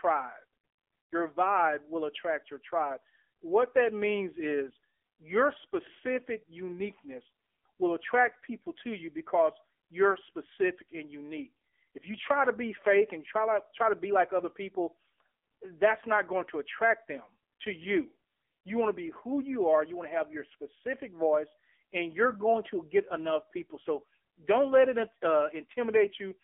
tribe. Your vibe will attract your tribe. What that means is your specific uniqueness will attract people to you because you're specific and unique. If you try to be fake and try to try to be like other people, that's not going to attract them to you. You want to be who you are, you want to have your specific voice, and you're going to get enough people. So don't let it uh, intimidate you.